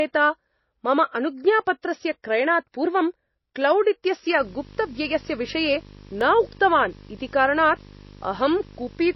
मम अनुज्ञापत्रस्य क्रयणात् पूर्वं क्लौड् इत्यस्य गुप्तव्ययस्य विषये न उक्तवान् इति कारणात् अहं कुपितः